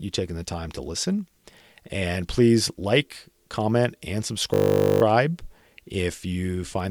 you taking the time to listen. And please like, comment, and subscribe if you find